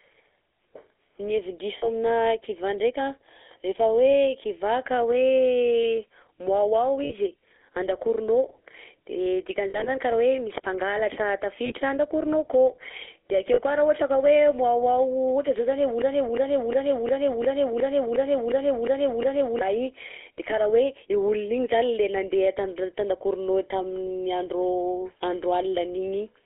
Ny hevi-diso amina kiva ndreka, rehefa hoe kiva ka hoe miwaowao izy andakoronao de dikany zany zany karaha hoe misy mpangalatra tafiditra andakoronao akao, de akeo koà raha ohatra ka hoe miwaowao ohatra zao zany hoe igny de karaha hoe olo igny zany le nandeha tan- tandakoronao tamin'ny andro andro alignanigny igny.